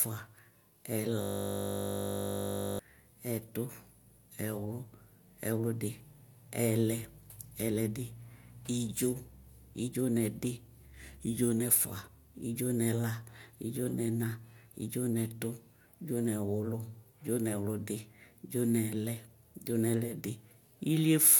ɛfʋa ɛla ɛtʋ ɛʋlʋ ɛlʋlʋdi ɛlɛ ɛlɛdi idzo idzo nɛdi idzo nɛfʋa idzo nɛla idzo nɛna idzo nɛtʋ idzo nɛwlo idzo nɛwlodi idzo nɛlɛ idzo nɛlɛdi iliefʋa